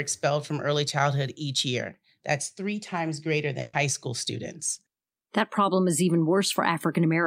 expelled from early childhood each year. That's three times greater than high school students. That problem is even worse for African